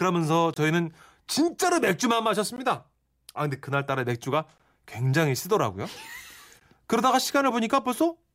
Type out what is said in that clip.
그러면서 저희는 진짜로 맥주만 마셨습니다. 아, 근데 그날따라 맥주가 굉장히 쓰더라고요. 그러다가 시간을 보니까 벌써